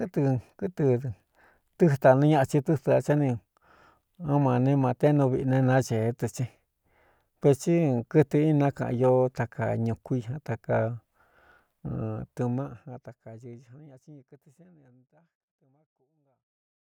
kɨtɨ kɨtɨ tɨ́dānɨ ñathin tú́ dɨ̄a cá ni án mané maté nu viꞌine nacēé dɨ ce vetsi kɨtɨ inákaꞌan ió takaa ñukú i takaa tɨꞌmáꞌtakaɨɨ ɨsan ñatín ntɨ kɨtɨ sá nintaká tɨmá kūꞌú nga